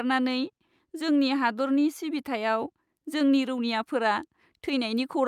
नागारनानै जोंनि हादोरनि सिबिथाइयाव जोंनि रौनियाफोरा थैनायनि